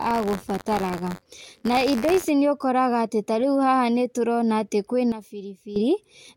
agũbataraga. Na indo ici nĩũkoraga atĩ tarĩũ haha nĩtũrona atĩ kwĩna biribiri,